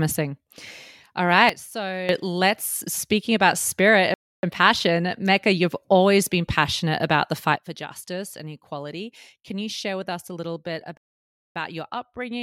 promising all right. So let's speaking about spirit and passion. Mecca, you've always been passionate about the fight for justice and equality. Can you share with us a little bit about your upbringing and where this